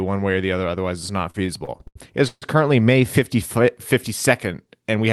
one way or the other. Otherwise, it's not feasible. It is currently May 50, 52nd, and we